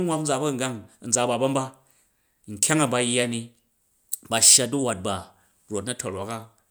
nwap nzaan ba̱gngang nza a̱ ba ba̱n ba, nkyang a bayya ni ba shya du̱wat ba rot na̱ta̱rwak a̱